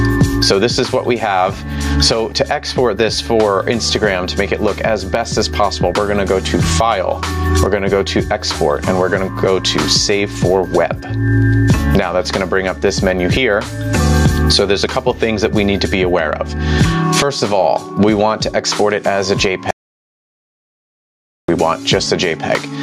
So this is what we have. So to export this for Instagram to make it look as best as possible, we're gonna go to File, we're gonna go to Export, and we're gonna go to Save for Web. Now that's gonna bring up this menu here. So there's a couple things that we need to be aware of. First of all, we want to export it as a JPEG, We want just a JPEG.